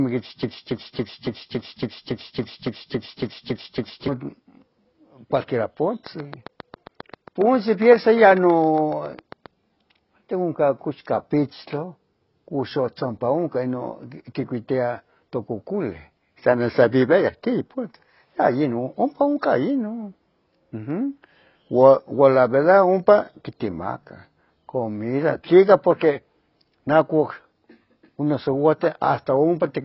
quichihchiuah amo cualquiera ponche, ponche pia sa ya no mati oncan cox capixtlu cuxo tsompa oncan inon quicuitiah tucuculeh ya inon, ompa oncan inon mm, uan, uan la velda ompa quitemacah comida, tlica porque nacoc noso uate hasta ompu